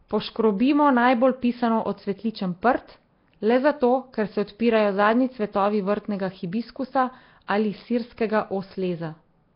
Poškrobimo najbolj pisano ocvetličen prt, le zato, ker se odpirajo zadnji cvetovi vrtnega hibiskusa ali sirskega osleza.